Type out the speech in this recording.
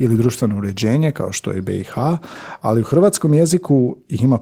ili društveno uređenje, kao što je BiH, ali u hrvatskom jeziku ih ima